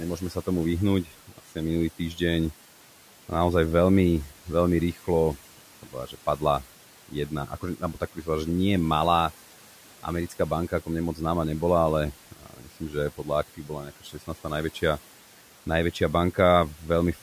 nemôžeme sa tomu vyhnúť. Vlastne minulý týždeň naozaj veľmi, veľmi rýchlo sa povedať, že padla jedna, akože, alebo takto by som povedal, že nie malá americká banka, ako mne moc známa nebola, ale myslím, že podľa aktív bola nejaká 16. najväčšia najväčšia banka. Veľmi